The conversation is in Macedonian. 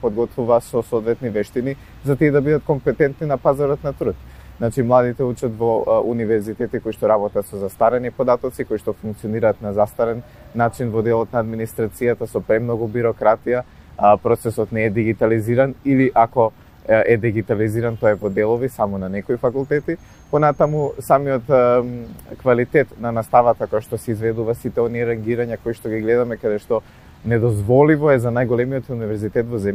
подготвува со соодветни вештини за тие да бидат компетентни на пазарот на труд. Значи, младите учат во универзитети кои што работат со застарени податоци, кои што функционираат на застарен начин во делот на администрацијата со премногу бирократија, процесот не е дигитализиран или ако е дигитализиран, тоа е во делови, само на некои факултети. Понатаму, самиот квалитет на наставата која што се изведува, сите оние рангирања кои што ги гледаме, каде што недозволиво е за најголемиот универзитет во